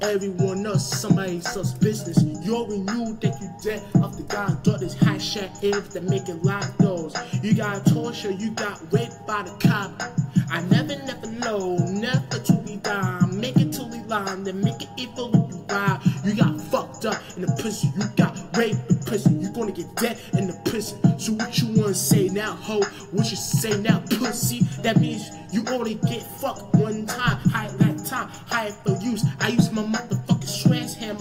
everyone else, somebody else's business. You already knew that you dead of the goddaughter's high shack if they make it lock doors. You got torture, you got raped by the cop. I never, never know, never to be done making line that make it equal you You got fucked up in the prison, you got raped in prison, you gonna get dead in the prison. So what you wanna say now, ho? What you say now, pussy? That means you only get fucked one time, high that time, high for use. I use my motherfucking Schwanz hammer